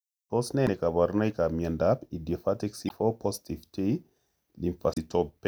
Tos ne kaborunoikap miondop idiopathic cd4 positive t lymphocytopenia?